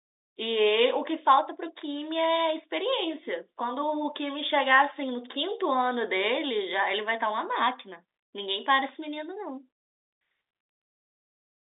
E ele- o que falta para o Kimi é experiência. Quando o Kimi chegar assim no quinto ano dele, já ele vai estar uma máquina. Ninguém para esse menino, não.